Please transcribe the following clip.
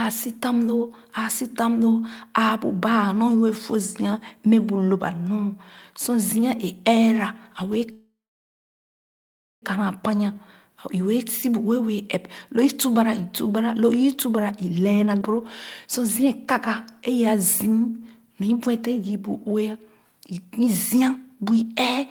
sitan loo aa sitan loo aa bu baa anɔr i bee fo zia mmɛ bu lōp anɔr sor zia ee ɛra a wɛɛ kana apanya i wɛɛ si buue wɛɛ ep loo tubaara i tubara lo ù tubara i lɛɛ naghe boro sor zia ee kaga ee ye a zii nɔr i butèn yii bu ue i gbi zia bui ɛɛh